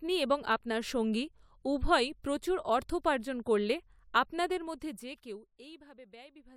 আপনি এবং আপনার সঙ্গী উভয়েই প্রচুর অর্থোপার্জন করলে, আপনাদের মধ্যে যে কেউ এইভাবে ব্যয় বিভাজন